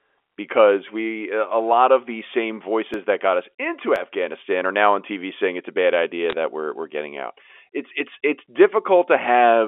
because we uh, a lot of the same voices that got us into Afghanistan are now on TV saying it's a bad idea that we're we're getting out. It's it's it's difficult to have